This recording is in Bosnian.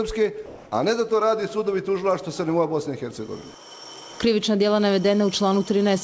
Srpske, a ne da to rade sudovi tužilaštva sa nivoa Bosne i Hercegovine. Krivična dijela navedena u članu 13